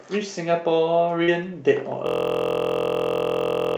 which Singaporean dead or